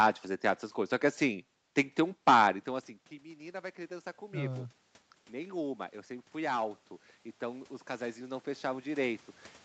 de fazer teatro, essas coisas. Só que assim, tem que ter um par. Então, assim, que menina vai querer dançar comigo? Ah. Nenhuma. Eu sempre fui alto. Então os casaizinhos não fechavam direito.